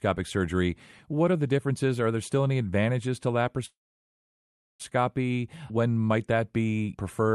surgery, what are the differences? Are there still any advantages to laparoscopy? When might that be preferred